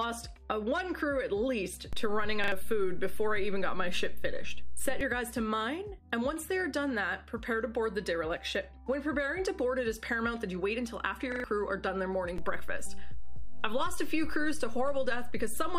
lost a one crew at least to running out of food before I even got my ship finished. Set your guys to mine, and once they are done that, prepare to board the derelict ship. When preparing to board, it is paramount that you wait until after your crew are done their morning breakfast. I've lost a few crews to horrible death because someone